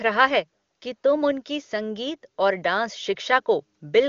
रहा है कि तुम उनकी संगीत और डांस शिक्षा को